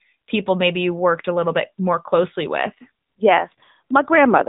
people maybe you worked a little bit more closely with. Yes my grandmother.